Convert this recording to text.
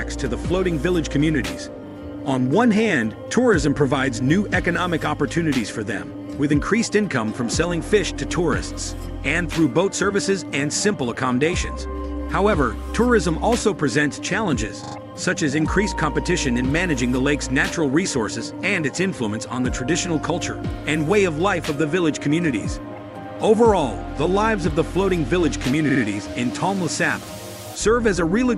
to the floating village communities. On one hand, tourism provides new economic opportunities for them, with increased income from selling fish to tourists, and through boat services and simple accommodations. However, tourism also presents challenges, such as increased competition in managing the lake's natural resources and its influence on the traditional culture and way of life of the village communities. Overall, the lives of the floating village communities in Tonle Sap serve as a real